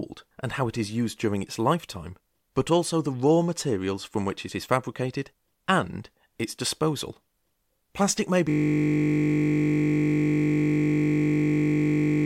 and how it is used during its lifetime, but also the raw materials from which it is fabricated and its disposal. Plastic may be